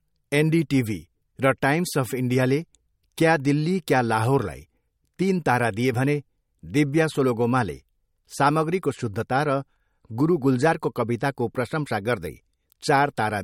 NDTV र Times of इन्डियाले क्या दिल्ली, क्या लाहोरलाई तिन तारा दिए भने दिव्या सोलोगोमाले सामग्रीको शुद्धता र गुरु गुलजारको कविताको प्रशंसा गर्दै चार तारा